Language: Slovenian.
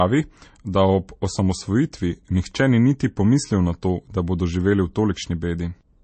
Pravi, da ob osamosvojitvi nihče ni niti pomislil na to, da bodo živeli v tolikšni bedi.